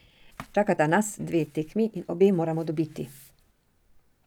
Čakata nas dve tekmi in obe moramo dobiti.